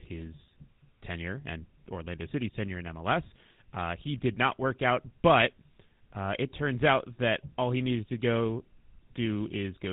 his tenure and Orlando City's tenure in MLS. Uh, he did not work out, but uh, it turns out that all he needed to go do is go